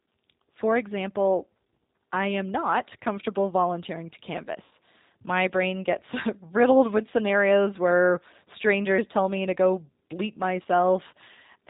For example, I am not comfortable volunteering to canvass. My brain gets riddled with scenarios where strangers tell me to go bleep myself,